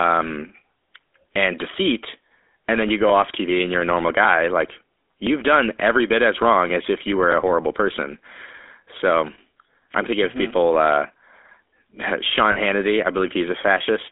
um and deceit, and then you go off TV and you're a normal guy, like you've done every bit as wrong as if you were a horrible person. So I'm thinking mm-hmm. of people uh, Sean Hannity, I believe he's a fascist,